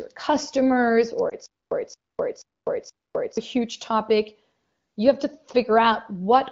your customers or it's huge topic you have to figure out what